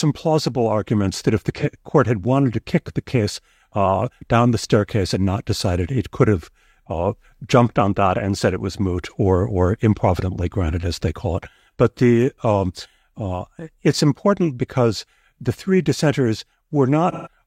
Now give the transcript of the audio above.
some plausible arguments that if the court had wanted to kick the case uh, down the staircase and not decided, it could have uh, jumped on that and said it was moot or or improvidently granted, as they call it. But the um, uh, it's important because the three dissenters were not